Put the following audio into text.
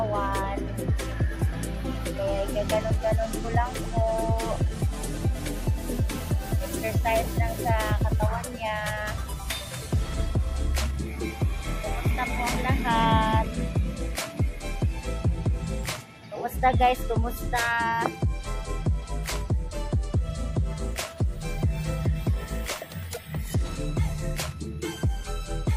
katawan. Okay, gaganon-ganon ko lang po. Exercise lang sa Kumusta guys? Kumusta?